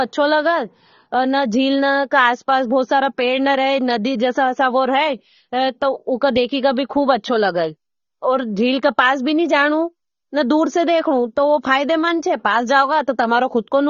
जील